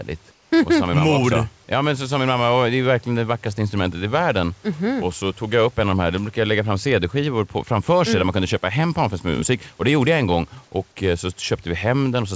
härligt. Och så sa min mamma Mor. också. Ja men så sa min mamma, det är verkligen det vackraste instrumentet i världen. Mm -hmm. Och så tog jag upp en av de här, då brukar jag lägga fram CD-skivor framför sig mm. där man kunde köpa hem panflöjtsmusik. Och det gjorde jag en gång. Och så köpte vi hem den och så